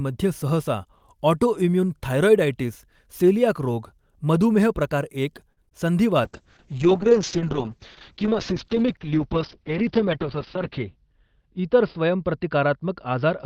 सहसा autoimmune thyroiditis, coeliac रोग, मधुमेह प्रकार एक, संधिवात, योग्रेन्स सिंड्रोम किंवा सिस्टेमिक ल्युपस एरिथेमॅटोसससारखे इतर स्वयंप्रतिकारात्मक आजार